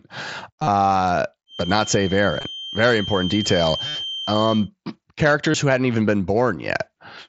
uh, but not save Eren. Very important detail. Um, characters who hadn't even been born yet.